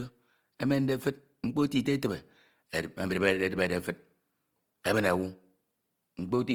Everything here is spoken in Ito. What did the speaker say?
do emende etnd mkpo ete itetibe edinere edinene, etud ebine owu